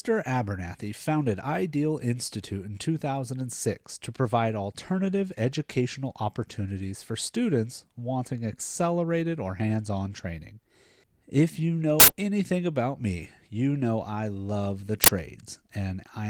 Mr. Abernathy founded Ideal Institute in 2006 to provide alternative educational opportunities for students wanting accelerated or hands on training. If you know anything about me, you know I love the trades, and I